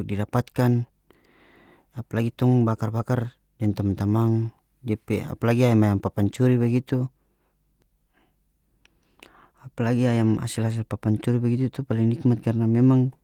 didapatkan apalagi tong bakar-bakar deng tamang-tamang apalagi ayam-ayam papancuri bagitu apalagi ayam hasil-hasil papancuri bagitu tu paling nikmat karna memang